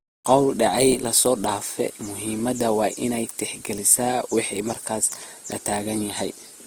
Qawal decey lasodaaf muhimada waina tixkalisaa wixi markas lataganyhy.